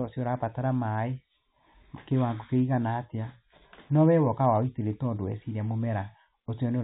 ũcio ũrabatara maĩ kĩwango kĩigana atĩa, no we woka waũitĩrĩria tondũ weciria mũmera ũcio nĩ